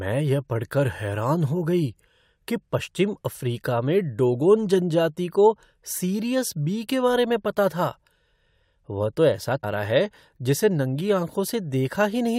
मैं यह पढ़कर हैरान हो गई कि पश्चिम अफ़्रीका में डोगोन जनजाति को सीरियस बी के बारे में पता था। वह तो ऐसा तारा है जिसे नंगी आँखों से देखा ही नहीं